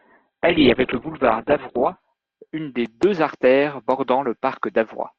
Elle est avec le boulevard d'Avroy une des deux artères bordant le parc d'Avroy.